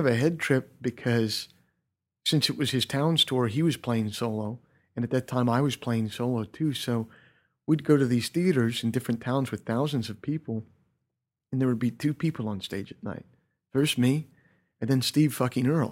of a head trip because since it was his Townes tour, he was playing solo, and at that time I was playing solo too. So we'd go to these theaters in different towns with thousands of people, and there would be two people on stage at night. First me, and then Steve fucking Earle.